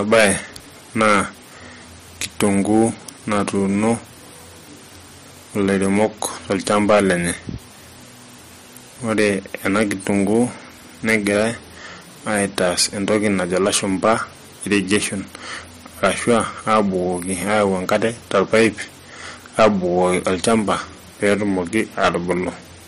enabae naa, kitunkuu natuuno ilairemok tolchamba lenye. Ore ena kitunkuu, negirai aitaas entoki najo ilashumpa irrigation. Arashu abukoki ayau enkare torpaip abukoki olchamba, petumoki atubulu.